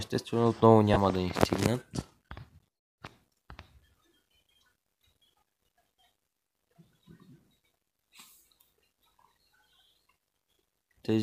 естествено отново няма да ни стигнат. Тези